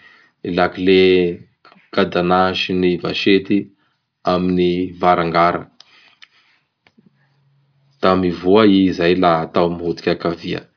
la kle gadana sy gny vasety amin' gny varangara; da mivoa i izay laha atao miodiky ankavia.